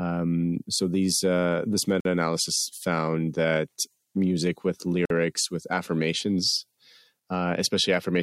Um, so these uh, this meta analysis found that music with lyrics with affirmations, uh, especially affirmations